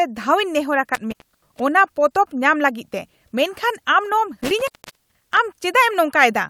ᱫᱷᱟᱣᱤᱧ ᱱᱮᱦᱚᱨ ᱟᱠᱟᱫ ᱚᱱᱟ ᱯᱚᱛᱚᱵ ᱧᱟᱢ ᱞᱟᱹᱜᱤᱫ ᱛᱮ, ᱢᱮᱱᱠᱷᱟᱱ ᱟᱢ ᱱᱚᱣᱟᱢ ᱟᱢ ᱪᱮᱫᱟᱜ ᱮᱢ ᱱᱚᱝᱠᱟᱭᱮᱫᱟ